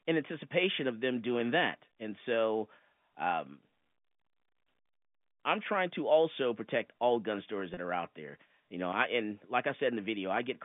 in anticipation of them doing that, and so. Um, I'm trying to also protect all gun stores that are out there. You know, I and like I said in the video, I get